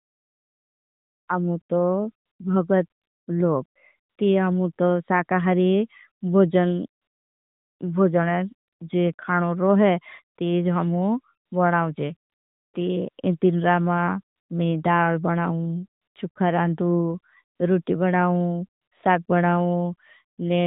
अमुतो भगत लोग ती अमुतो साकाहरी भुजन। भुजन जी खानो रोहे ती जी हमो बनाओजे ती एंतिन रामा में दाल। बनाओं चुक्खरांदू रूटी बनाओं साक बनाओं ने